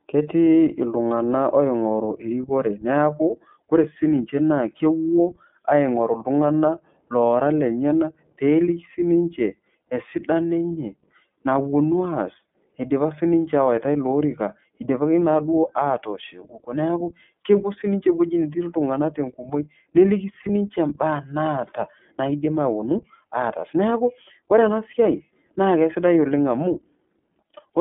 ketii iltunganakoingor erikore neaku ore sininche naa kepuoaingoru iltunganak loora lenyenak peliki sininche esidano enye napuonu aas idipa sininche awoita iloorika , idipaki naaduo atoosh enkukuo. neeku kepuo sininche ewueji netii iltunganak tenkumoi ,nelikisiniche imbaa naaata naidim aponu ataas. neeku ore ena siai naa kesidai oleng amu ore